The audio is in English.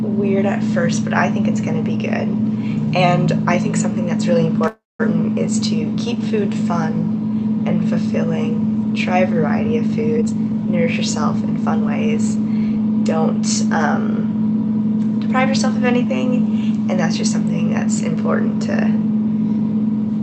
weird at first, but I think it's gonna be good. And I think something that's really important is to keep food fun and fulfilling, try a variety of foods, nourish yourself in fun ways don't um, deprive yourself of anything, and that's just something that's important to